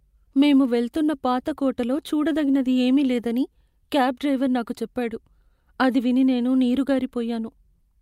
మేము వెళ్తున్న పాత కోటలో చూడదగినది ఏమీ లేదని క్యాబ్ డ్రైవర్ నాకు చెప్పాడు. అది విని నేను నీరుగారిపోయాను.